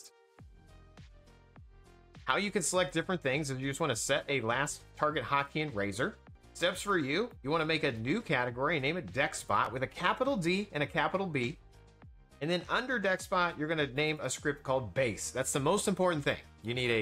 how you can select different things if you just want to set a last target hotkey and razor. Steps for you, you want to make a new category, name it DexBot with a capital D and a capital B. And then under DexBot, you're going to name a script called base. That's the most important thing. You need